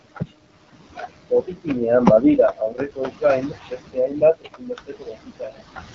Botikinean badira, aurrekoez gain, beste hainbat ezinbesteko botika ere.